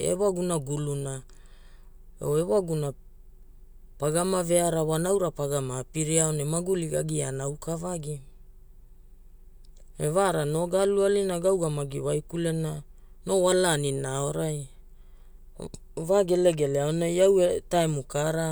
ewaguna guluna o ewaguna pagama ve arawa naura pagama apiria aonai maguli ga giana auka vagi. E vaara no ga alualina ga ugamagi waikulena no wa laanina aorai va gelegele aonai au e taimu ka ra,